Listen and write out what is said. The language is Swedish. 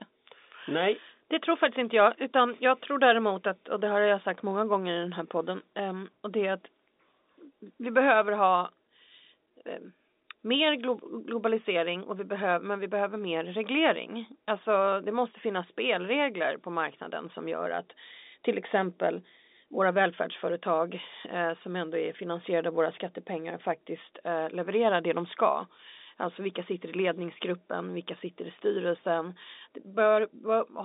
Nej. Det tror faktiskt inte jag, utan jag tror däremot att, och det har jag sagt många gånger i den här podden, ehm, och det är att vi behöver ha ehm, mer glo globalisering och vi behöver, men vi behöver mer reglering. Alltså det måste finnas spelregler på marknaden som gör att till exempel våra välfärdsföretag eh, som ändå är finansierade av våra skattepengar faktiskt eh, levererar det de ska. Alltså vilka sitter i ledningsgruppen, vilka sitter i styrelsen. Bör, bör,